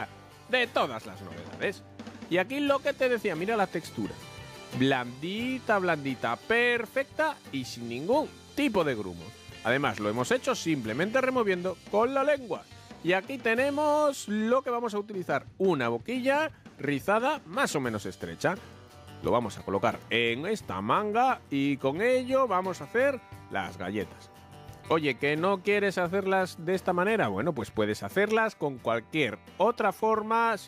de todas las novedades. Y aquí lo que te decía, mira la textura. Blandita, blandita, perfecta y sin ningún tipo de grumo. Además, lo hemos hecho simplemente removiendo con la lengua. Y aquí tenemos lo que vamos a utilizar, una boquilla rizada más o menos estrecha. Lo vamos a colocar en esta manga y con ello vamos a hacer las galletas. Oye, ¿que no quieres hacerlas de esta manera? Bueno, pues puedes hacerlas con cualquier otra forma,